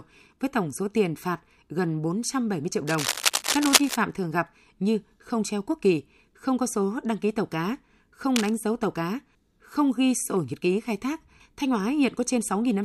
với tổng số tiền phạt gần 470 triệu đồng. Các lỗi vi phạm thường gặp như không treo quốc kỳ, không có số đăng ký tàu cá, không đánh dấu tàu cá, không ghi sổ nhật ký khai thác. Thanh Hóa hiện có trên 6.500